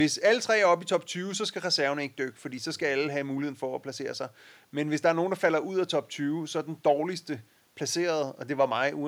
Hvis alle tre er oppe i top 20, så skal reserven ikke dykke, fordi så skal alle have muligheden for at placere sig. Men hvis der er nogen, der falder ud af top 20, så er den dårligste placeret, og det var mig